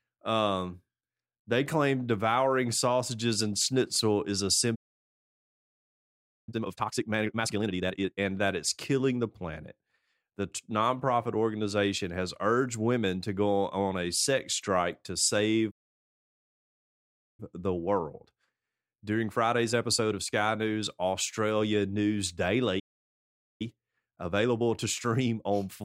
Um, they claim devouring sausages and schnitzel is a symptom of toxic man- masculinity that it and that it's killing the planet. The t- nonprofit organization has urged women to go on a sex strike to save the world. During Friday's episode of Sky News Australia News Daily, available to stream on